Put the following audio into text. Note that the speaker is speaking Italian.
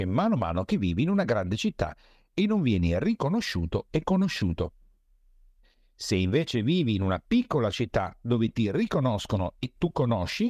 mano a mano che vivi in una grande città e non vieni riconosciuto e conosciuto. Se invece vivi in una piccola città dove ti riconoscono e tu conosci,